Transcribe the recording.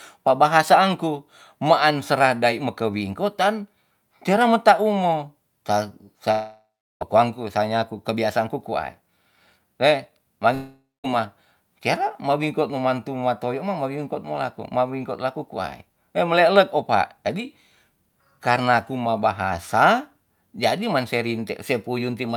ba bahasa an ku maan sera dai meke wingkot tan tera meta um mu. tan sa wangku sa nyaku kebiasaanku ku ai. we mange uma kera ma wingkot mo man tu ma toyo ma wingkot mo lako ma wingkot laku ku ai. we me melek lek opa jadi karena ku mo bahasa jadi man si rinte se puyun ti